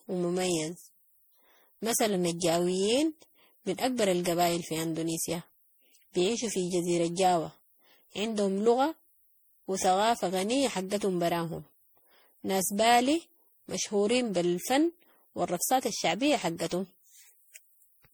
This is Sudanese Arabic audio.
و مميز، مثلا الجاويين من اكبر القبايل في اندونيسيا، بيعيشوا في جزيرة جاوة، عندهم لغة و ثقافة غنية حقتهم براهم، ناس بالي مشهوريين بالفن و الرقصات الشعبية حقتهم.